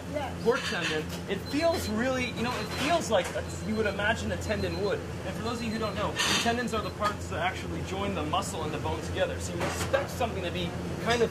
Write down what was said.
pork tendon. It feels really, you know, it feels like a, you would imagine a tendon would. And for those of you who don't know, tendons are the parts that actually join the muscle and the bone together. So you expect something to be kind of